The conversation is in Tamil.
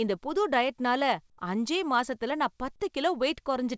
இந்த புது டயட்னால அஞ்சே மாசத்துல நான் பத்து கிலோ வெயிட் குறைஞ்சுட்டேன்.